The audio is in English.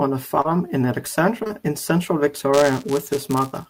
on a farm in Alexandra in central Victoria with his mother.